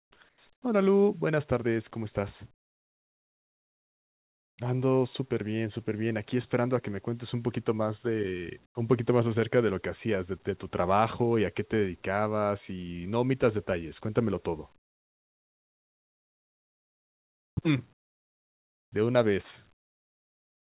Hola Lu, buenas tardes, ¿cómo estás? Ando súper bien, súper bien. Aquí esperando a que me cuentes un poquito más de, un poquito más acerca de lo que hacías, de, de tu trabajo y a qué te dedicabas y no omitas detalles, cuéntamelo todo. Mm. De una vez.